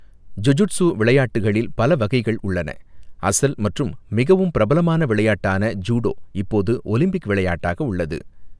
Jujutsu விளையாட்டுகளில் பல வகைகள் உள்ளன, அசல் மற்றும் மிகவும் பிரபலமான விளையாட்டான ஜூடோ இப்போது ஒலிம்பிக் விளையாட்டாக உள்ளது.